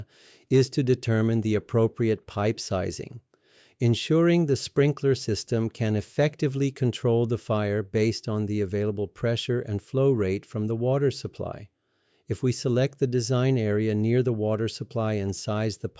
is to determine the appropriate pipe sizing, ensuring the sprinkler system can effectively control the fire based on the available pressure and flow rate from the water supply. If we select the design area near the water supply and size the